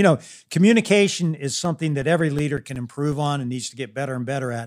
know, communication is something that every leader can improve on and needs to get better and better at.